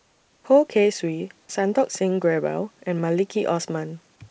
Poh Kay Swee Santokh Singh Grewal and Maliki Osman